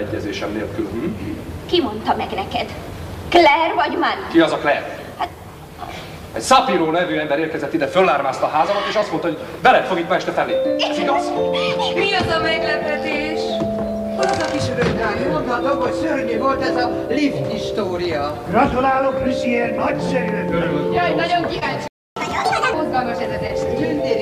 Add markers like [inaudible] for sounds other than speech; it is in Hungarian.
beleegyezésem nélkül? Hm? Ki mondta meg neked? Claire vagy Mann? Ki az a Claire? Hát... Egy Szapiró nevű ember érkezett ide, föllármázta a házamat, és azt mondta, hogy veled fog itt ma este felé. Ez igaz? [laughs] Mi az a meglepetés? Az a kis rögtán, mondhatom, hogy szörnyű volt ez a lift história. Gratulálok, Lucien, nagyszerű. Jaj, nagyon kíváncsi vagyok. Igazán mozgalmas ez az esti. Tündéri,